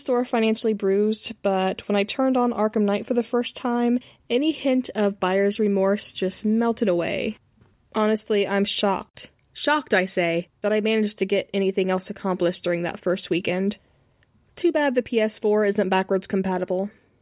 store financially bruised, but when I turned on Arkham Knight for the first time, any hint of buyer's remorse just melted away. Honestly, I'm shocked. Shocked, I say, that I managed to get anything else accomplished during that first weekend. Too bad the PS4 isn't backwards compatible.